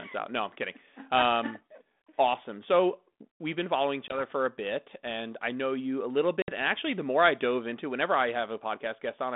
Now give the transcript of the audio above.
out. No, I'm kidding. Um, awesome. So we've been following each for a bit, and I know you a little bit. And actually, the more I dove into, whenever I have a podcast guest on, I